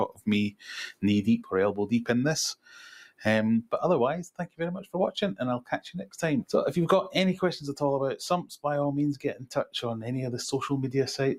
of me knee deep or elbow deep in this. Um, but otherwise, thank you very much for watching and I'll catch you next time. So if you've got any questions at all about sumps, by all means get in touch on any of the social media sites.